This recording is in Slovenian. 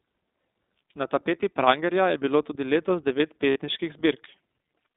Na tapeti Prangerja je bilo tudi letos devet pesniških zbirk.